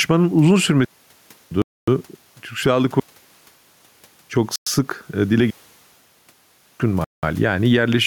uzun sürmesi bekleniyordu. Türk Silahlı çok sık e, dile meskun mal yani yerleşim